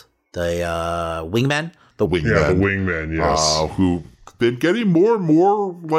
the uh, Wingmen, the Wingmen, yeah, the Wingmen, yes, uh, who been getting more and more